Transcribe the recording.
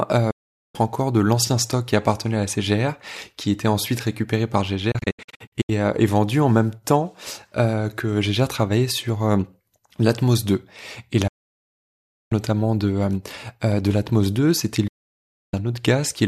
euh, être encore de l'ancien stock qui appartenait à la CGR, qui était ensuite récupéré par GGR et, euh, et, vendu en même temps euh, que GGR travaillait sur euh, l'Atmos 2. Et la notamment de, de l'Atmos 2, c'était d'un autre gaz qui est